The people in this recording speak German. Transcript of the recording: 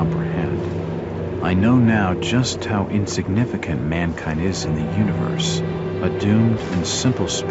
comprehend. I know now just how insignificant mankind is in the universe, a doomed and simple